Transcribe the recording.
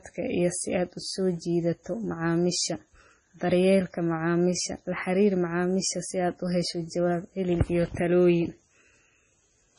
iyo si aa usoo jiidato macamiisha daryeelka macamiisha laxariir macamiisha si aad uhesho jawaab hiilin iyo talooyin